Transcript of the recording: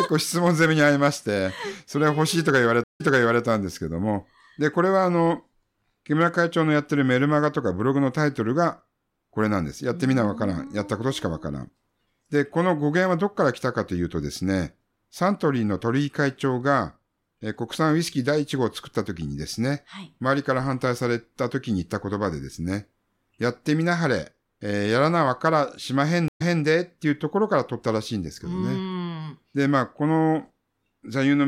構質問攻めに合いまして、それ欲しいとか言われたんですけども、で、これはあの、木村会長のやってるメルマガとかブログのタイトルがこれなんです。やってみなわからん。やったことしかわからん。で、この語源はどっから来たかというとですね、サントリーの鳥居会長が、えー、国産ウイスキー第1号を作った時にですね、はい、周りから反対された時に言った言葉でですね、やってみなはれ、えー、やらなわからしまへんでっていうところから取ったらしいんですけどね。で、まあ、この座右の